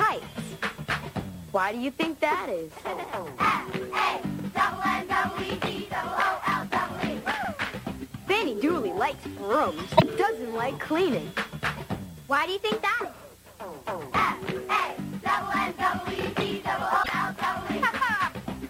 heights. Why do you think that is? Danny Dooley likes brooms, but doesn't like cleaning. Why do you think that is?